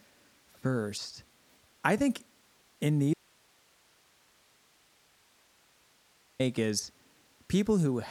first. I think in these make is people who